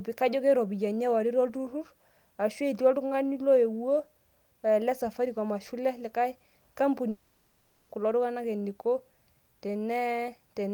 ake kaji ropiyiani ikenita eorita olturur arashu etii oltungani oeuo e le Safaricom arashu lelikae ambuni kulo tunganak eniko tenee